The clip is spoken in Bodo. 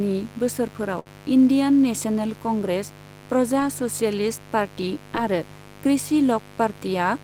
बोसोरफोराव Indian National Congress, Praja socialist party आरो कृषि ल'क पार्टीआ